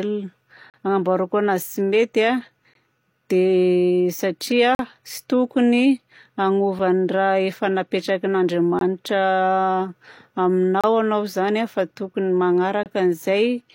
Anambarako anazy tsy mety a, dia satria tsy tokony hagnova ny raha efa napetrakin'Andriamanitra aminao ianao izany a fa tokony magnaraka an'izay